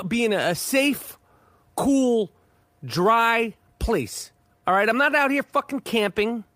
be in a, a safe, cool, dry place. All right, I'm not out here fucking camping.